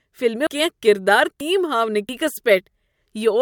فلمہ کینہہ کردار تھیم ہاونہٕ طریقس پیٹھ۔ یہ